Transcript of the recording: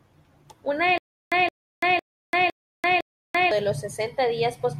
Una de los sesenta días